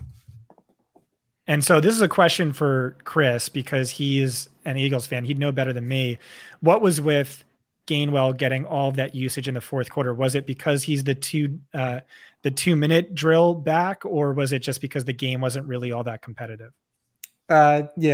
And so this is a question for Chris because he's an Eagles fan. He'd know better than me. What was with Gainwell getting all of that usage in the fourth quarter? Was it because he's the two uh, the two minute drill back, or was it just because the game wasn't really all that competitive? Uh, yeah,